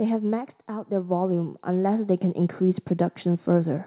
have maxed out their volume unless they can increase production further